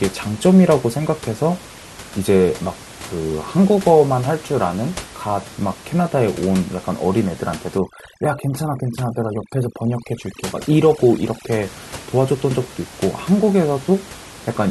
장점이라고 생각해서 이제 막 그 한국어만 할 줄 아는 갓 막 캐나다에 온 약간 어린 애들한테도 야, 괜찮아, 괜찮아. 내가 옆에서 번역해 줄게. 막 이러고 이렇게 도와줬던 적도 있고 한국에서도 약간